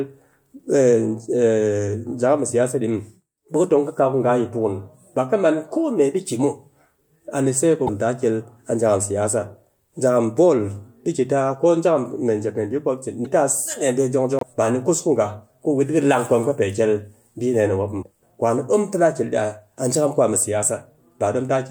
jakam mi. mi siyasa di muw, ɓe ka tong ka kaa ku ngha a yi tukun, ba kɨ man ko mee di ki muw. A ni se ɓe ɗom taa kel jakam siyasa, jakam bol ɗi ki ta. a ko jakam jep mee bii ku mop di cin taa a se dee jong jong ba ni kus ku ngha ku ka wit kɨ lang kom ka pe kel bii dee ni mop muw. Kwan a dom ti daa cin di a jakam ku a mɨ siyasa, ba a ɗom tɨ a